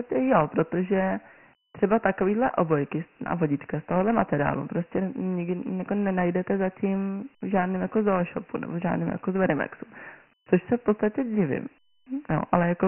jo, protože třeba takovýhle obojky a vodítka z tohohle materiálu prostě nikdy jako nenajdete zatím v žádném jako zooshopu nebo v žádném jako Verimexu. Což se v podstatě divím. Jo, ale jako